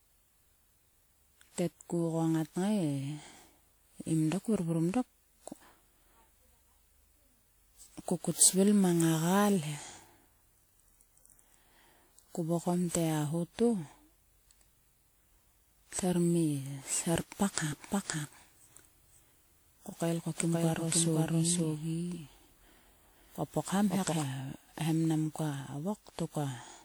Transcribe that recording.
tetku ngat ngai im dok vurvrum dok. Kokut svil mang a gaal he. Ko vokom te a ho to ther mi serpak hak. Ko kael ko kim koaro sogi. Koa pokham he khem mang koa vok tokua